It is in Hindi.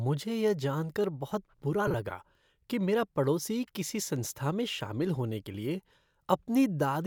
मुझे यह जान कर बहुत बुरा लगा कि मेरा पड़ोसी किसी संस्था में शामिल होने के लिए अपनी दादी